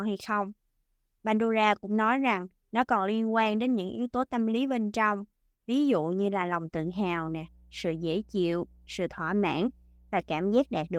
hay không. Bandura cũng nói rằng nó còn liên quan đến những yếu tố tâm lý bên trong, ví dụ như là lòng tự hào nè, sự dễ chịu, sự thỏa mãn và cảm giác đạt